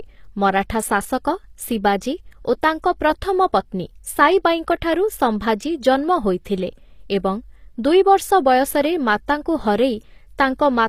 ମରାଠା ଶାସକ ଶିବାଜୀ ଓ ତାଙ୍କ ପ୍ରଥମ ପତ୍ନୀ ସାଇବାଈଙ୍କ ଠାରୁ ସମ୍ଭାଜୀ ଜନ୍ମ ହୋଇଥିଲେ ଏବଂ ଦୁଇ ବର୍ଷ ବୟସରେ ମାତାଙ୍କୁ ହରେଇ ତାଙ୍କ